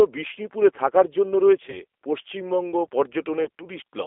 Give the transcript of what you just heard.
বিষ্ণুপুরে থাকার জন্য রয়েছে, পশ্চিমবঙ্গ পর্যটনের ট্যুরিস্ট